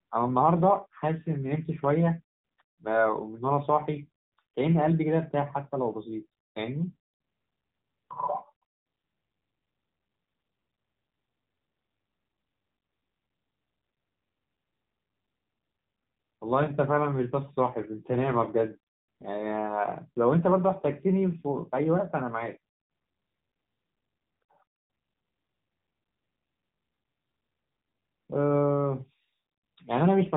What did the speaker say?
انا النهارده حاسس اني نمت شويه ما- ومن وانا صاحي كأن قلبي كده ارتاح حتى لو بسيط فاهمني والله انت فعلا مش بس صاحي انت نايمه بجد يعني آه، لو انت برضو احتجتني في, في اي وقت انا معاك أه... يعني انا مش